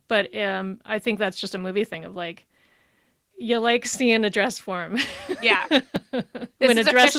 but um, I think that's just a movie thing of like, you like seeing a dress form. Yeah. when a dress official.